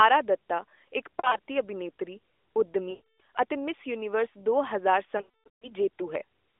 ਲਾਰਾ ਦੱਤਾ ਇੱਕ ਭਾਰਤੀ ਅਭਿਨੇਤਰੀ, ਉੱਦਮੀ ਅਤੇ ਮਿਸ ਯੂਨੀਵਰਸ ਦੋ ਹਜ਼ਾਰ ਸਮਾਰੋਹ ਦੀ ਜੇਤੂ ਹੈ।